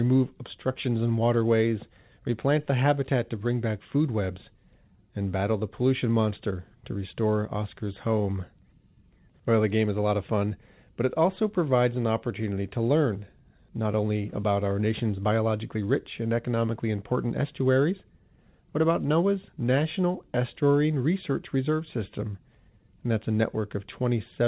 remove obstructions in waterways, replant the habitat to bring back food webs, and battle the pollution monster to restore Oscar's home. Well, the game is a lot of fun, but it also provides an opportunity to learn, not only about our nation's biologically rich and economically important estuaries, but about NOAA's National Estuarine Research Reserve System and that's a network of 27